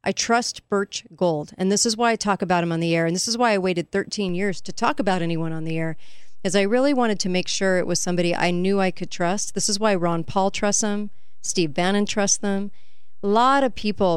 I trust Birch Gold. And this is why I talk about him on the air. And this is why I waited 13 years to talk about anyone on the air, is I really wanted to make sure it was somebody I knew I could trust. This is why Ron Paul trusts them, Steve Bannon trusts them, a lot of people